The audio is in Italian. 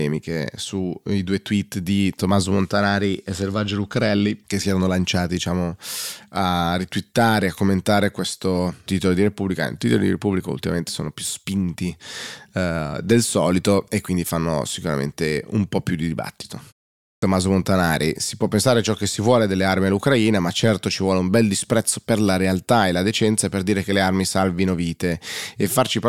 polemiche sui due tweet di Tommaso Montanari e Selvaggio Lucarelli che si erano lanciati diciamo, a ritwittare, a commentare questo titolo di Repubblica. I titoli di Repubblica ultimamente sono più spinti eh, del solito e quindi fanno sicuramente un po' più di dibattito. Tommaso Montanari, si può pensare ciò che si vuole delle armi all'Ucraina, ma certo ci vuole un bel disprezzo per la realtà e la decenza per dire che le armi salvino vite e farci